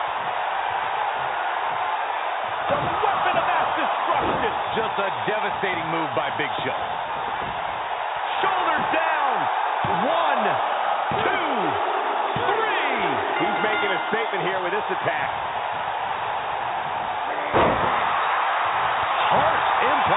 The weapon of mass destruction. Just a devastating move by Big Show. Shoulders down. One, two, three. He's making a statement here with this attack. Harsh